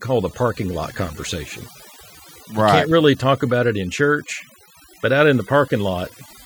call the parking lot conversation. Right. You can't really talk about it in church, but out in the parking lot,